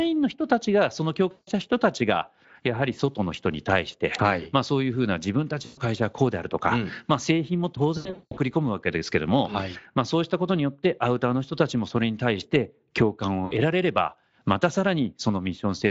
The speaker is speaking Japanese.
員の人たちが、その共た人たちが、やはり外の人に対して、はい、まあそういうふうな自分たち会社はこうであるとか、うん、まあ製品も当然送り込むわけですけれども、はい、まあそうしたことによってアウターの人たちもそれに対して共感得られれば、またさらにそのミッションステ